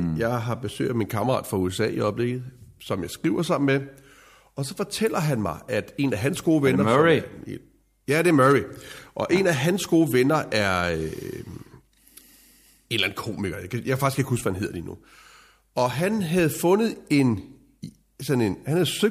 mm. Jeg har besøg af min kammerat fra USA i øjeblikket, som jeg skriver sammen med. Og så fortæller han mig, at en af hans gode venner... Er det Murray? Som, ja, det er Murray. Og ja. en af hans gode venner er øh, en eller anden komiker. Jeg kan jeg faktisk ikke huske, hvad han hedder lige nu. Og han havde fundet en... Sådan en han havde søgt